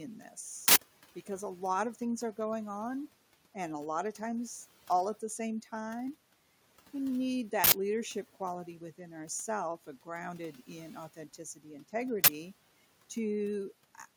in this because a lot of things are going on and a lot of times all at the same time. We need that leadership quality within ourselves, uh, grounded in authenticity, integrity, to uh,